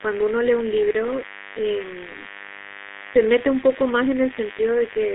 cuando uno lee un libro em, se mete un poco más en el sentido de que